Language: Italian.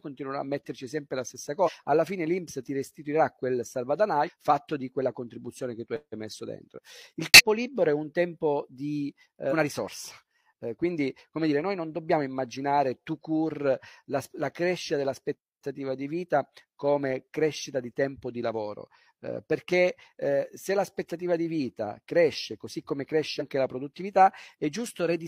continuerà a metterci sempre la stessa cosa. Alla fine l'Inps ti restituirà quel salvadanaio fatto di quella contribuzione che tu hai messo dentro. Il tempo libero è un tempo di... una risorsa Ehm, quindi, come dire, noi non dobbiamo immaginare tout court la, la crescita dell'aspettativa di vita come crescita di tempo di lavoro, eh, perché eh, se l'aspettativa di vita cresce, così come cresce anche la produttività, è giusto